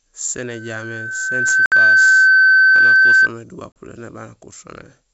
sén éjaméén sén nak sifaas aan akuur so mé do bapuléné baan akur so mé.